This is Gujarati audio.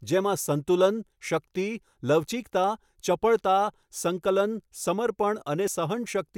જેમાં સંતુલન, શક્તિ, લવચિકતા, ચપળતા, સંકલન, સમર્પણ અને સહનશક્તિની